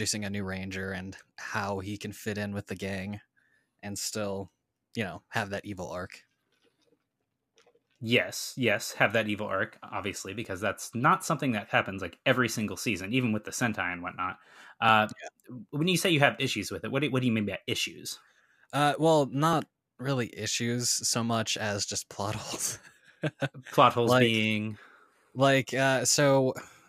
a new ranger and how he can fit in with the gang and still, you know, have that evil arc. Yes, yes, have that evil arc, obviously, because that's not something that happens like every single season, even with the Sentai and whatnot. Uh, yeah. When you say you have issues with it, what do, what do you mean by issues? Uh, well, not really issues so much as just plot holes. plot holes like, being like uh, so